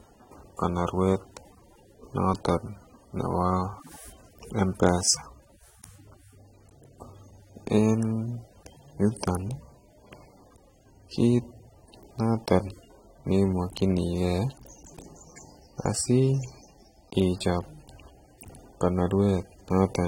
konoruet noton nebo mpesa en yuton kit noton ne mokyinigei asi ichob konoruet noton